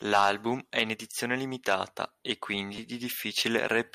L'album è in edizione limitata e quindi di difficile